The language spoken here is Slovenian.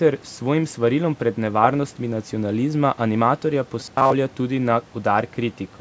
s svojim svarilom pred nevarnostmi nacionalizma animatorja postavlja tudi na udar kritikov.